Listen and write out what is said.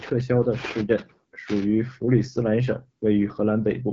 撤销的市镇，属于弗里斯兰省，位于荷兰北部